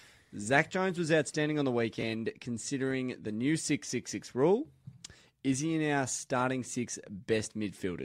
Zach Jones was outstanding on the weekend considering the new 666 rule. Is he in our starting six best midfielders?